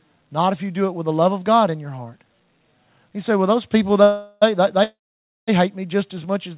Not if you do it with the love of God in your heart. You say, well, those people, they, they, they hate me just as much as